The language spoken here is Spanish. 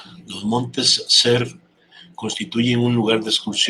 Los montes Cer constituyen un lugar de excursión